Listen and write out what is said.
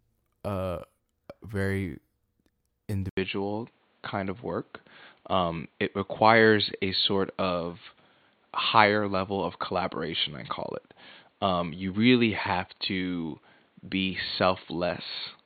a very individual kind of work. Um, it requires a sort of higher level of collaboration. I call it. Um, you really have to be selfless